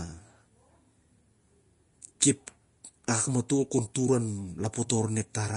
sur kon tur lapotor inep